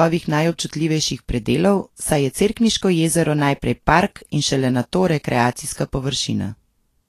njegovih najobčutljivejših predelov, saj je Cerkniško jezero najprej park in šele nato rekreacijska površina.